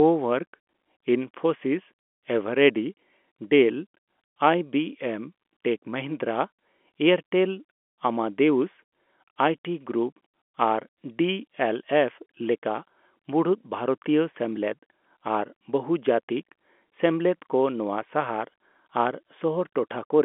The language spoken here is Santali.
ᱠᱳᱣᱟᱨᱠ, ᱤᱱᱯᱷᱳᱥᱤᱥ, ᱮᱵᱷᱨᱤ, Dell, I B M, Tech Mahindra, Airtel, Amadeus I T group ᱟᱨ ᱰᱤ ᱮᱞ ᱮᱯᱷ ᱞᱮᱠᱟ ᱢᱩᱲᱩᱛᱵᱷᱟᱨᱚᱛᱤᱭᱚ ᱥᱮᱢᱞᱮᱫ ᱟᱨ ᱵᱚᱦᱩᱡᱟᱛᱤᱠ ᱥᱮᱢᱞᱮᱫ ᱠᱚ ᱱᱚᱣᱟ ᱥᱟᱦᱟᱨ ᱟᱨ ᱥᱚᱦᱚᱨ ᱴᱚᱴᱷᱟ ᱠᱚᱨᱮ